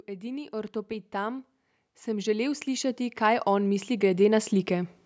edini ortoped tam, sem želel slišati, kaj on misli, glede na slike.